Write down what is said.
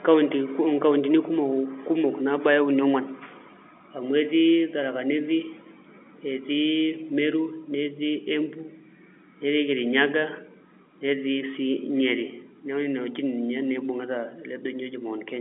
kaunti, nkauntini kumok naabaya uni ongwan amu etii Tharaka nithi, etii Meru, netii Embu netii Kirinyaga netii sii Nyeri, neeku nena wuejitin ninye naa ibung'ita ele doinyio oji Mount